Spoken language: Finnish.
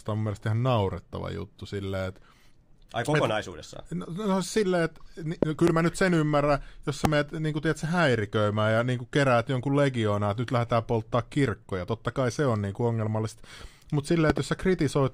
on mun mielestä ihan naurettava juttu silleen, että Ai kokonaisuudessaan? Et, no, no sille, että ni, no, kyllä mä nyt sen ymmärrän, jos sä menet niin kuin, tiedätkö, häiriköimään ja niin kuin, keräät jonkun legioonaa, että nyt lähdetään polttaa kirkkoja. Totta kai se on niin kuin, ongelmallista. Mutta silleen, että jos sä kritisoit